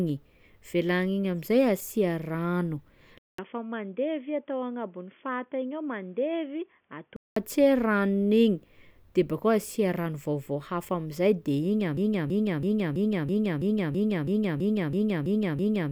vilagny igny am'izay asia rano, lafa mandevy atao agnabon'ny fatagna eo mandevy atopa tse ranony igny, de bakeo asia rano vaovao hafa am'izay de igny